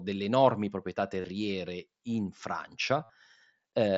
delle enormi proprietà terriere in Francia, eh,